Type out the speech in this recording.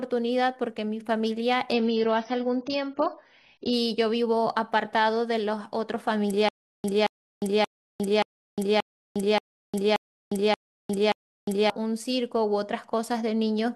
oportunidad porque mi familia emigró hace algún tiempo y yo vivo apartado de los otros familiares un circo u otras cosas de niños